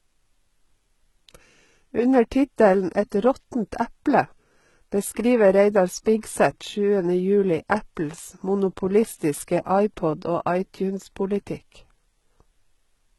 Under tittelen "Et råttent eple" beskriver Reidar Spigseth 7. juli Apples monopolistiske iPod- og iTunes-politikk.